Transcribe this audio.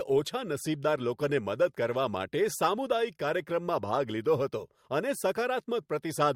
ઓછા નસીબદાર લોકોને મદદ કરવા માટે સામુદાયિક કાર્યક્રમમાં ભાગ લીધો હતો અને સકારાત્મક પ્રતિસાદ